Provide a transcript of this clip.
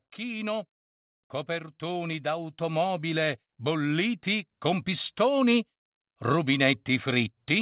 tacchino, copertoni d'automobile bolliti con pistoni, rubinetti fritti,